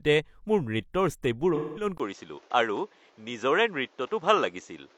সৈতে মোৰ নৃত্যৰ ষ্টেপবোৰ অনুশীলন কৰিছিলো আৰু নিজৰে নৃত্যটো ভাল লাগিছিল।